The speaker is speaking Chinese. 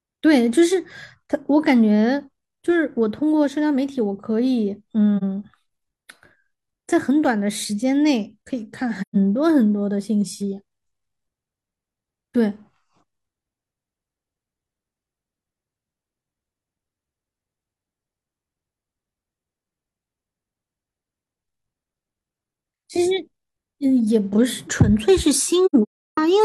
对，就是他，我感觉就是我通过社交媒体，我可以嗯，在很短的时间内可以看很多很多的信息。对，其实嗯，也不是纯粹是新闻吧，因为